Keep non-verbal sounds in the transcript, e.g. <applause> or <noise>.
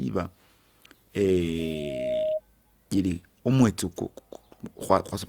<noise> <hesitation> jiri umwesi ukukutu kwa- kwasababu